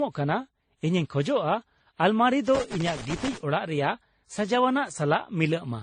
ᱠᱟᱱᱟ ! ᱤᱧᱤᱧ ᱠᱷᱚᱡᱼᱟ ᱟᱞᱢᱟᱨᱤ ᱫᱚ ᱤᱧᱟᱜ ᱜᱤᱛᱤᱡ ᱚᱲᱟᱜ ᱨᱮᱭᱟᱜ ᱥᱟᱡᱟᱣᱱᱟᱜ ᱥᱟᱞᱟᱜ ᱢᱤᱞᱟᱹᱜ ᱢᱟ